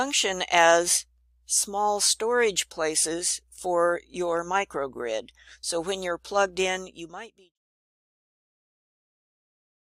function as small storage places for your microgrid. So when you're plugged in, you might be charging your car, so you're drawing